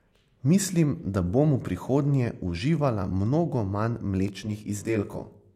Mislim, da bom v prihodnje uživala mnogo manj mlečnih izdelkov.